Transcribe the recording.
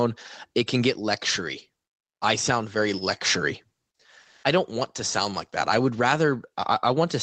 It can get lectury. I sound very lectury. I don't want to sound like that. I would rather, I, I want to